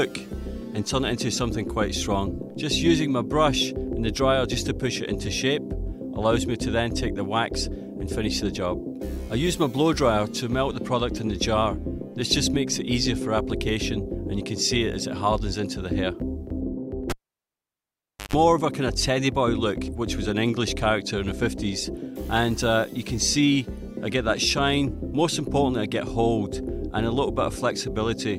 and turn it into something quite strong. Just using my brush and the dryer just to push it into shape allows me to then take the wax and finish the job. I use my blow dryer to melt the product in the jar. This just makes it easier for application and you can see it as it hardens into the hair more of a kind of teddy boy look, which was an English character in the 50s, and uh, you can see I get that shine. Most importantly, I get hold and a little bit of flexibility.